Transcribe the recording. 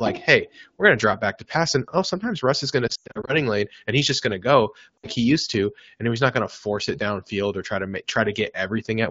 like, hey, we're gonna drop back to pass, and oh, sometimes Russ is gonna see that running lane, and he's just gonna go like he used to, and he's not gonna force it downfield or try to make try to get everything at